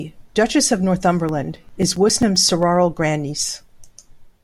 Duchess of Northumberland, is Woosnam's sororal grandniece.